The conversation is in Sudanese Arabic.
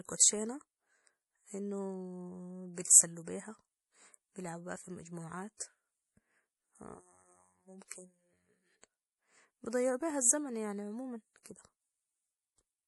الكوتشينا انو بيتلسلوا بيها بيلعبوا بيها في مجموعات ممكن بضيعوا بيها الزمن يعني عموما كده